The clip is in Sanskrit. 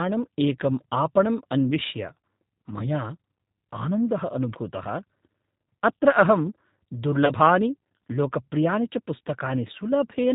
एकं आपणम् अन्विष्य मया आनन्दः अनुभूतः। अत्र अहं दुर्लभानि लोकप्रियानि च पुस्तकानि सुलभेन